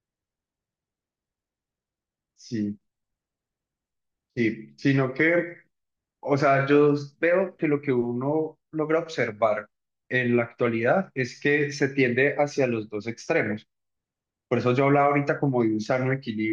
Sí, sí, sino que, o sea, yo veo que lo que uno logra observar en la actualidad es que se tiende hacia los dos extremos. Por eso yo hablaba ahorita como de un sano equilibrio